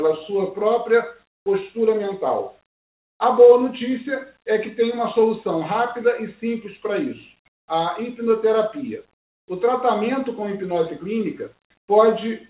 pela sua própria postura mental. A boa notícia é que tem uma solução rápida e simples para isso: a hipnoterapia. O tratamento com hipnose clínica pode,